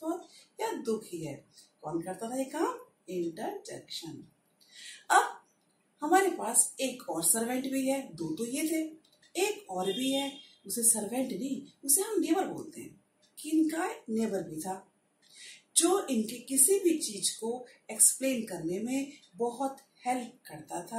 बहुत या दुखी है कौन करता था ये काम इंटरजेक्शन अब हमारे पास एक और सर्वेंट भी है दो तो ये थे एक और भी है उसे सर्वेंट नहीं उसे हम नेबर बोलते हैं कि इनका नेबर भी था जो इनके किसी भी चीज को एक्सप्लेन करने में बहुत हेल्प करता